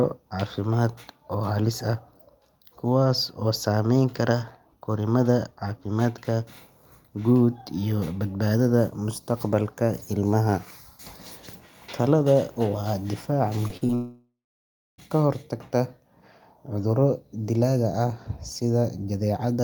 caafimaad oo halis ah, kuwaas oo saameyn kara korriimada, caafimaadka guud iyo badbaadada mustaqbalka ilmaha. Talaalada waa difaac muhiim ka hortaga cudurro dilaaga ah sida jadeecada,